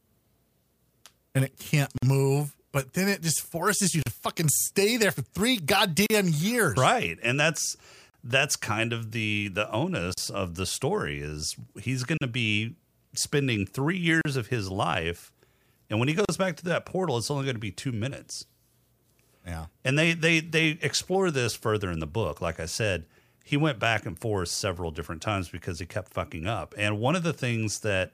and it can't move. But then it just forces you to fucking stay there for three goddamn years. Right, and that's that's kind of the the onus of the story is he's going to be spending three years of his life, and when he goes back to that portal, it's only going to be two minutes. Yeah. And they they they explore this further in the book. Like I said, he went back and forth several different times because he kept fucking up. And one of the things that